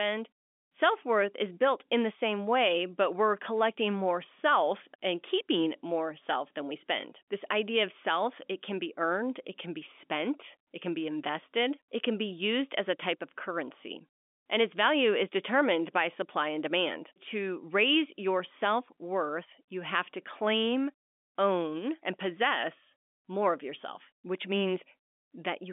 spend. Self worth is built in the same way, but we're collecting more self and keeping more self than we spend. This idea of self, it can be earned, it can be spent, it can be invested, it can be used as a type of currency. And its value is determined by supply and demand. To raise your self worth, you have to claim, own, and possess more of yourself, which means that you